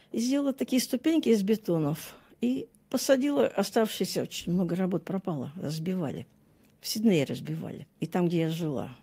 И сделала такие ступеньки из бетонов. И посадила оставшиеся, очень много работ пропало, разбивали. В Сиднее разбивали. И там, где я жила,